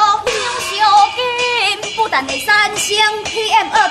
但会产生 PM 二